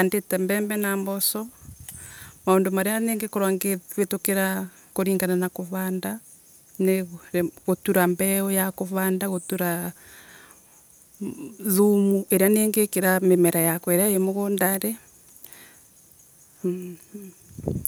mbembe na mboco, maundu maria ningikorwa ngivitukira kulingana na kuvanda ni gutura mbeu ya kuvanda, gutura thumu iriri ningikira mimera yakwa iria ii mugundari, mmh mmh,